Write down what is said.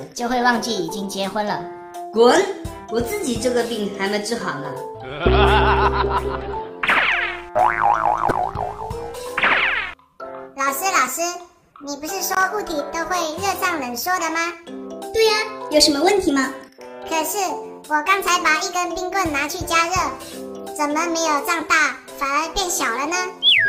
就会忘记已经结婚了。滚！我自己这个病还没治好呢。老师，老师，你不是说物体都会热胀冷缩的吗？对呀，有什么问题吗？可是我刚才把一根冰棍拿去加热，怎么没有胀大，反而变小了呢？